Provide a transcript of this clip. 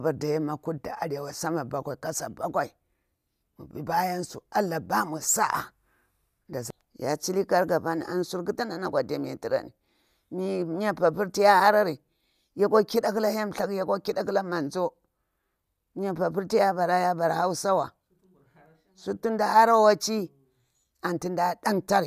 gabarda yammah kudu da arewa sama bakwai ƙasa bakwai mubi bayan su, allah bamu sa'a. ya tsili ƙukar gapani an suƙani ana kwa dimi tirami mimeen pabur tiya haram yakwa kiɗa ƙala hal thlaku ya kwa ƙidar akah manzo miya pabur tia bara mi hausawa suti nda hara waci ati dah ɗantari,